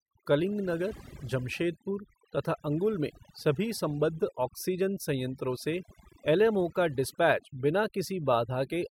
कलिंगनगर, जमशेदपुर तथा अंगुल में सभी संबद्ध ऑक्सीजन संयंत्रों से एलएमओ का डिस्पैच बिना किसी बाधा के